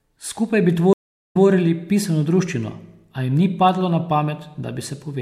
Skupaj bi tvorili pisano druščino, a jim ni padlo na pamet, da bi se